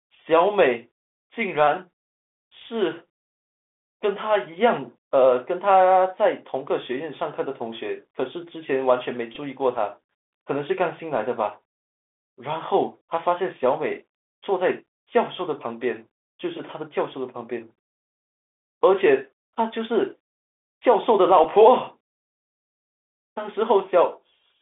小美竟然是跟他一样，呃，跟他在同个学院上课的同学，可是之前完全没注意过他，可能是刚新来的吧。然后他发现小美坐在教授的旁边，就是他的教授的旁边，而且他就是教授的老婆。小小